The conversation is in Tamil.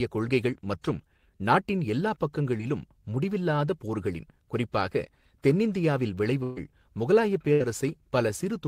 கொள்கைகள் மற்றும் நாட்டின் எல்லா பக்கங்களிலும் முடிவில்லாத போர்களின் குறிப்பாக தென் இந்தியாவில் விளைவுகள் முகலாய பேரரசை பல சிறு